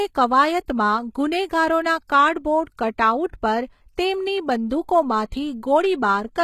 કવાયતમાં ગુનેગારોના cardboard cutout પર તેમની બંદૂકોમાંથી ગોળીબાર